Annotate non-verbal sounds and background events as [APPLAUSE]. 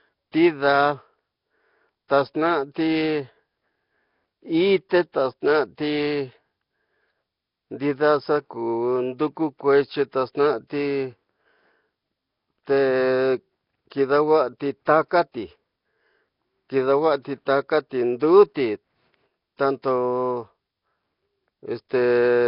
Tidaa tastnati'ite, tastnati ndida xa ku wuku kutyi, tastnati te kida wati takati kida wati takati nduti ñaato, [HESITATION]